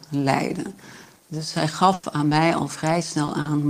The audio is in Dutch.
leiden. Dus hij gaf aan mij al vrij snel aan: